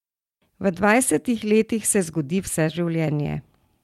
V dvajsetih letih se zgodi vse življenje.